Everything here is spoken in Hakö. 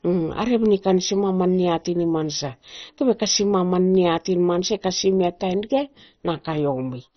a rebni kansima man niati ni mansa kbe ka sima kaniga na ka yomi.